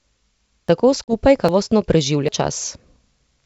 Tako skupaj kakovostno preživljata čas.